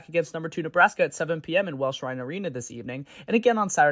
against number 2 Nebraska at 7 p.m. in Welsh Ryan Arena this evening, and again on Saturday